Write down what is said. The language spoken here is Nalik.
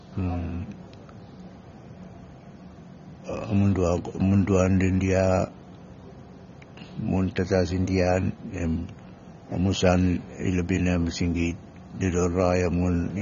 a mun taataa zindiaa a mun saan ila bina masing di dador